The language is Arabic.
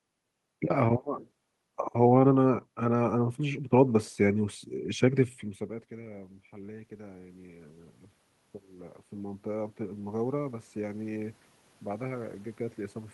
لا هو هو انا انا انا انا ما وصلتش بطولات بس يعني وس- شاركت في مسابقات كده محليه كده يعني آه، في ال- في المنطقه المجاوره بس يعني بعدها ج- جات لي اصابه في